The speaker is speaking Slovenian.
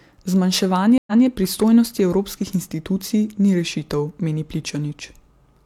Zmanjševanje pristojnosti evropskih institucij ni rešitev, meni Pličanič.